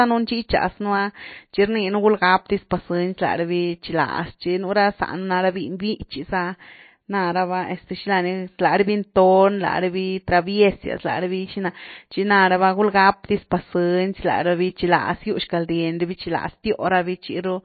nú nxichas nú’a tchi rniinu gul gap dis pacënci lá ra bi, chiláz chi nú ra zánu na ra miny bíchy za náraba este xilani lá’rabi nton lá’rabi traviesias, lárabi xina, chi ná raba gul gap dis pacënci lá ra bi, chilaz gyw xcalrien rabi chiláz tio’ra vi tchiru